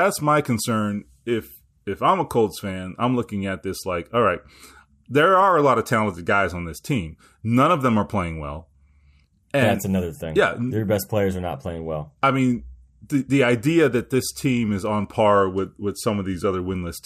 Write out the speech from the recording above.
that's my concern. If if I'm a Colts fan, I'm looking at this like, all right, there are a lot of talented guys on this team. None of them are playing well. And, that's another thing. Yeah, their best players are not playing well. I mean, the, the idea that this team is on par with, with some of these other winless